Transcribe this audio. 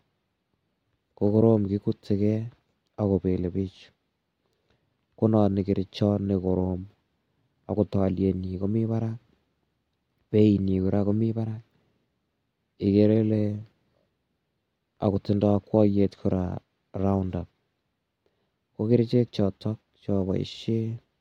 ko korom kikute gei ako pele pich. Ko nat ni kerichat ne korom agot aliet nyi komi parak, beitnyi kora ko mi parak igere ile , ako tindai akwayet kora Round-up. Ko kerichek chotok che apaishe